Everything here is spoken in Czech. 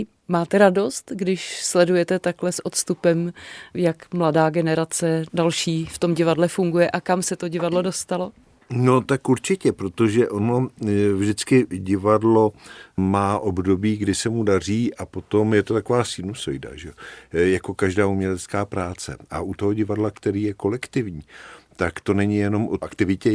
Máte radost, když sledujete takhle s odstupem, jak mladá generace další v tom divadle funguje a kam se to divadlo dostalo? No tak určitě, protože ono e, vždycky divadlo má období, kdy se mu daří a potom je to taková sinusoida, že? E, jako každá umělecká práce. A u toho divadla, který je kolektivní, tak to není jenom o aktivitě